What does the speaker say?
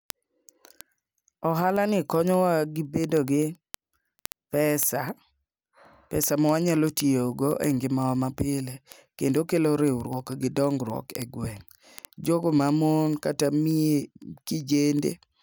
Ohala ni konyowa gi bedo gi pesa, pesa ma wanyalo tiyo go e ngima wa ma pile. Kendo kelo riwruok gi dongruok e gweng'. Jogo ma mon kata kijende